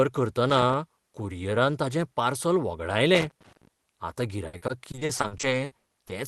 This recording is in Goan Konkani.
करतना कुरियरान ताचें पार्सल वगडायलें. आतां गिरायकाक कितें सांगचें तेंच